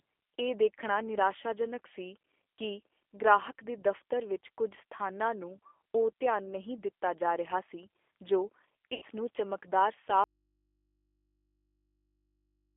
ਇਹ ਦੇਖਣਾ ਨਿਰਾਸ਼ਾਜਨਕ ਸੀ ਕੀ ਗ੍ਰਾਹਕ ਦੇ ਦਫਤਰ ਵਿੱਚ ਕੁੱਝ ਸਥਾਨਾਂ ਨੂੰ ਉਹ ਧਿਆਨ ਨਹੀਂ ਦਿੱਤਾ ਜਾ ਰਿਹਾ ਸੀ ਜੋ ਇਸ ਨੂੰ ਚਮਕਦਾਰ ਸਾਫ਼